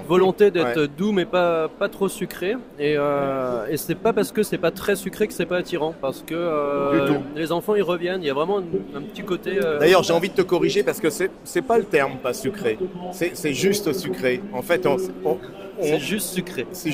volonté d'être doux mais pas pas trop sucré. Et, euh, et c'est pas parce que c'est pas très sucré que c'est pas attirant, parce que euh, les enfants ils reviennent. Il y a vraiment un, petit côté. Euh, D'ailleurs, j'ai envie de te corriger parce que c'est c'est pas le terme pas sucré. C'est juste sucré. En fait, on, c'est juste sucré. C'est